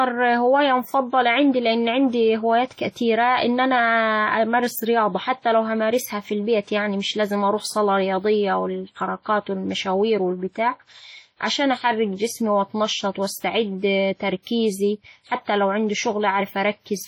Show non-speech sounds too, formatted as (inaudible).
هواية مفضلة عندي لأن عندي هوايات كتيرة إن أنا (hesitation) أمارس رياضة حتى لو همارسها في البيت يعني مش لازم أروح صالة رياضية والحركات والمشاوير والبتاع عشان أحرك جسمي وأتنشط وأستعد تركيزي حتى لو عندي شغل أعرف أركز